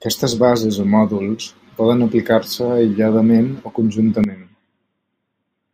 Aquestes bases o mòduls poden aplicar-se aïlladament o conjuntament.